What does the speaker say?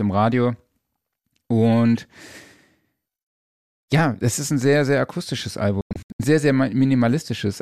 im Radio. Und ja, es ist ein sehr, sehr akustisches Album. Ein sehr, sehr minimalistisches.